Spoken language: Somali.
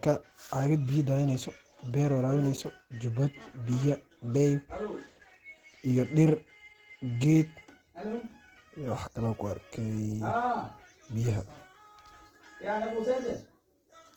cagaad biyaa dathineyso, ber warawineyso, jubaad, biyaa, beb iyo diir geed iyo waax kalee kuarke biyaaha .